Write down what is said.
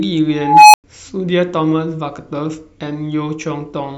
Li Sudhir Thomas Vadaketh and Yeo Cheow Tong